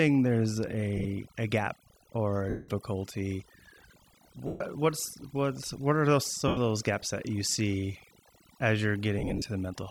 there's a a gap or a difficulty, what what's what's what are those some of those gaps that you see as you're getting into the mental